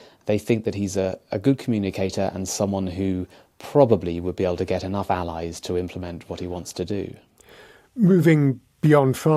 They think that he's a, a good communicator and someone who probably would be able to get enough allies to implement what he wants to do. Moving beyond France